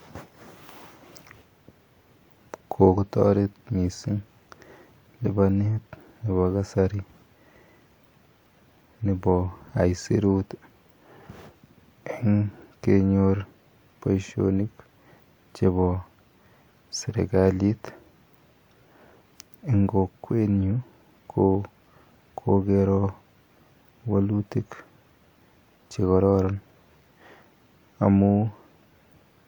Ko kotaret missing' lipanet nepo kasari nepo aisirut eng' kenyor poishonik chepo serkalit. Eng' kokwenyu ko kokero walutik che kararan amu